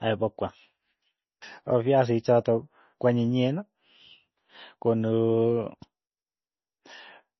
aya pokwam, ako fiasiik chotok kwaninyeen, konu